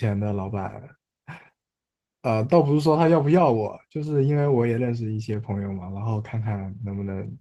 前的老板，呃，倒不是说他要不要我，就是因为我也认识一些朋友嘛，然后看看能不能，